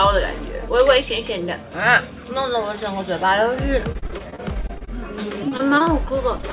膏的感觉，微微咸咸的，嗯，弄得我整个嘴巴都是。妈妈，哭的。